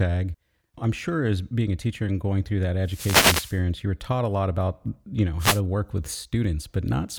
I'm sure as being a teacher and going through that education experience, you were taught a lot about, you know, how to work with students, but not